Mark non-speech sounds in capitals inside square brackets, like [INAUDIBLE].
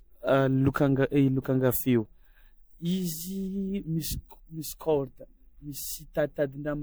[HESITATION] lokanga i lokanga feo: izy misy k- misy corde misy taditadin-draha